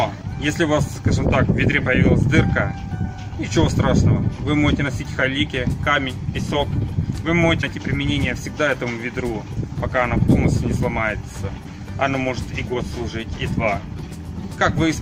если у вас, скажем так, в ведре появилась дырка, ничего страшного. Вы можете носить халики, камень, песок. Вы можете найти применение всегда этому ведру, пока оно полностью не сломается оно может и год служить, и два. Как вы